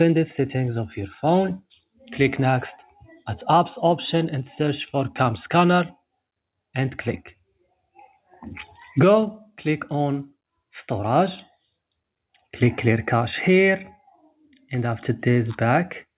the settings of your phone, click next at apps option and search for CamScanner, and click. Go click on storage, click clear cache here and after this back